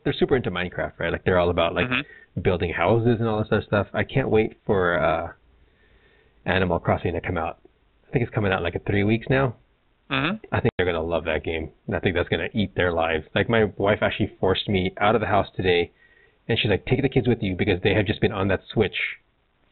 they're super into Minecraft, right? Like they're all about like mm-hmm. building houses and all this other stuff. I can't wait for uh Animal Crossing to come out. I think it's coming out like in three weeks now. Mm-hmm. I think they're gonna love that game. I think that's gonna eat their lives. Like my wife actually forced me out of the house today, and she's like, "Take the kids with you because they have just been on that Switch